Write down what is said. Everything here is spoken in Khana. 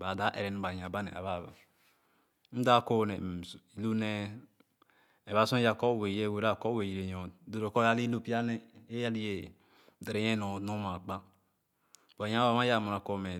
ba dap ere nu ba yeaba ne aba aba mdá kõõi ne-mm lunee ere ba sor yaah kor ue ewee korue yerenyor dõõ dõõ kor oli lu pyanee a wee dere nyienyor normaa kpa nya-woh yaa mie na kor meloo